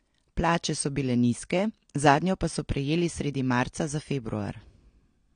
Plače so bile nizke, zadnjo pa so prejeli sredi marca za februar.